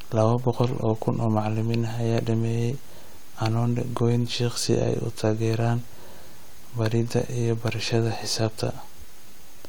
lawo boqol oo kun oo macalimiin ah ayaa dhameeyay Anonde Gonit Shikhi si ay u taageeraan baridda iyo barashada xisaabta.